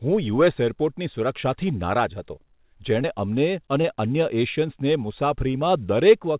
હું યુ.એસ. એરપોર્ટની સુરક્ષાથી નારાજ હતો, જેણે અમને અને અન્ય એશિયન્સને મુસાફરીમાં દરેક